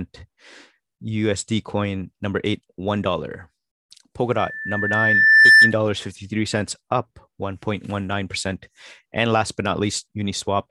USD coin number eight, $1. Polkadot, number nine, $15.53, up 1.19%. And last but not least, Uniswap